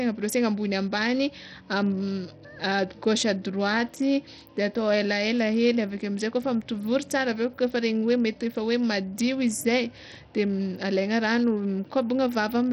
borosena ambony ambany am- a gauche a droity de atao helahela hely aveke amizay kôfa mitovory tsara aveo kôfa regniny hoe mety efa hoe madio izy zay de alaigna ragno mikobana vava amy